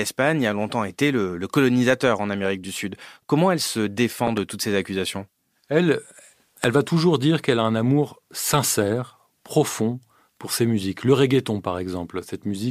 l'Espagne a longtemps été le, colonisateur en Amérique du Sud. Comment elle se défend de toutes ces accusations elle, elle va toujours dire qu'elle a un amour sincère, profond, pour ses musiques. Le reggaeton, par exemple, cette musique